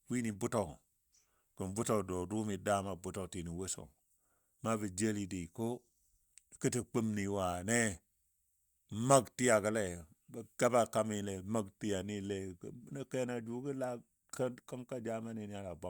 wini butɔ gən butɔ lɔ dʊʊmi dama butɔnɨtɨ wo sɔ na bə jeli dii ko kətɔ kumni wane məg tiyagole bɔ gaba kamile məg tiyanile bəngɔ kena jʊgɔ kənkɔ jamani ni la